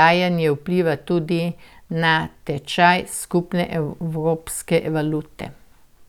Dogajanje vpliva tudi na tečaj skupne evropske valute.